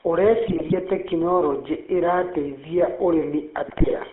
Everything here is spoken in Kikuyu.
ũreciria tekinologĩ ĩrateithia ũrĩmi atĩa.